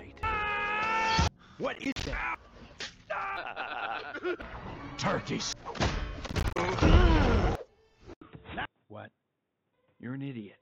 What is that? Turkeys. what? You're an idiot.